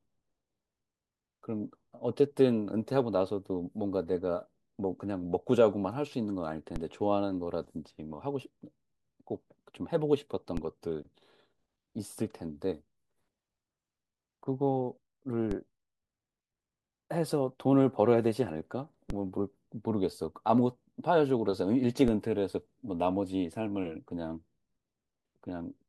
그럼 어쨌든 은퇴하고 나서도 뭔가 내가 뭐 그냥 먹고 자고만 할 수 있는 건 아닐 텐데 좋아하는 거라든지 뭐 하고 싶, 꼭 좀 해보고 싶었던 것들 있을 텐데 그거를 해서 돈을 벌어야 되지 않을까? 뭐 모르, 모르겠어. 아무 것 파격적으로 해서 은- 일찍 은퇴를 해서 뭐 나머지 삶을 그냥 그냥